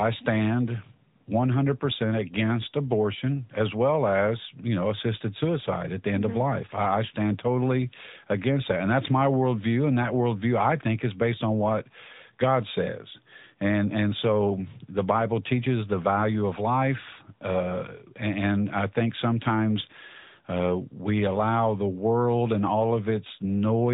I stand 100% against abortion as well as, you know, assisted suicide at the end mm-hmm. of life. I, I, stand totally against that. And that's my worldview. And that worldview, I think, is based on what God says. And, and so the Bible teaches the value of life. Uh, and, I think sometimes uh, we allow the world and all of its noise